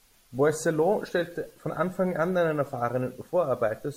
Boisselot stellte von Anfang an einen erfahrenen Vorarbeiter